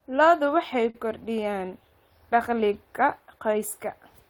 Lo'du waxay kordhiyaan dakhliga qoyska.